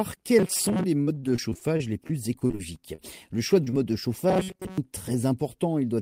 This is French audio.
quels sont les modes de chauffage les plus écologiques. Le choix du mode de chauffage est donc très important. Il doit